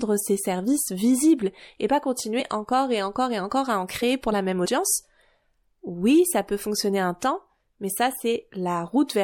ces services visibles et pas continuer encore et encore et encore à en créer pour la même audience. Oui, ça peut fonctionner un temps, mais ça c'est la route vers